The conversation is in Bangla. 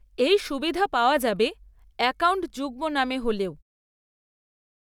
এই সুবিধা পাওয়া যাবে, অ্যাকাউন্ট যুগ্ম নামে হলেও